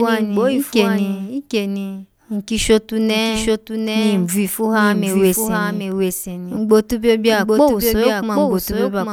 ni ngbo ifu ha ni, ikyeni ni, nkyi shotunehe ni nvifu ha me wese ni, ngbotubyobya kpo owuso lo, kuma